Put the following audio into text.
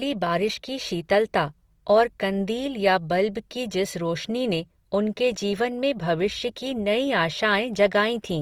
बारिश की शीतलता, और कंदील या बल्ब की जिस रोशनी ने, उनके जीवन में भविष्य की नयी आशाएं जगाईं थीं